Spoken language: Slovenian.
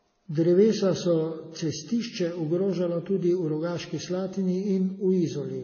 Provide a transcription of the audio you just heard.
Drevesa so cestišče ogrožala tudi v Rogaški Slatini in v Izoli.